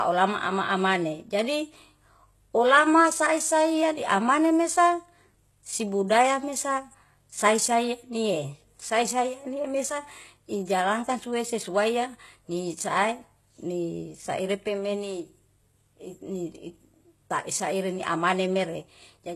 olama ama amane, jadi olama sai saine amane mesa sibudaya mesa saisaie nie. Saisaie mesa ijalankan sue sesuai nisaae nisaire pemeni ni tai saire ni amani mere.